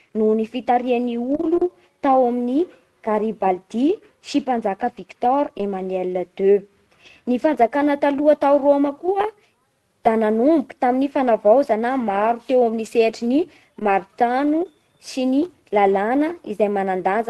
noho ny fitarihiny olo tao amin'ny Garibaldi sy mpanjaka Victor Emmanuel Deux. Ny fanjakana taloha tao Rôma koa da nanomboky tamin'ny fanavaozana maro teo amin'ny sehatry ny maritrano sy ny lalàna izay manan-danja